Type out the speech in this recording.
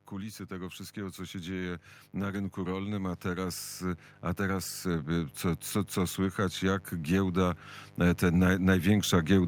kulisy tego wszystkiego, co się dzieje na rynku rolnym, a teraz, a teraz co, co, co słychać, jak giełda, ta naj, największa giełda